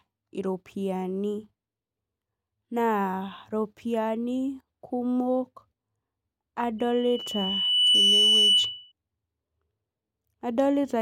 iropiani, na iropiani kumok adolita ,tene weuji adolita